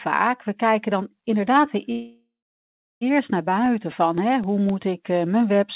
vaak? We kijken dan inderdaad weer eerst naar buiten van, hè, hoe moet ik eh, mijn